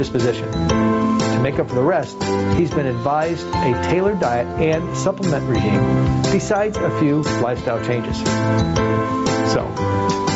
predisposition. To make up for the rest, he's been advised a tailored diet and supplement regime, besides a few lifestyle changes. So,